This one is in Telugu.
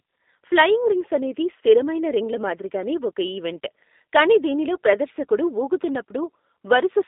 ఫ్లయింగ్ రింగ్స్ అనేది స్థిరమైన రింగ్ల మాదిరిగానే ఒక ఈవెంట్, కానీ దీనిలో ప్రదర్శకుడు ఊగుతునపుడు వరుస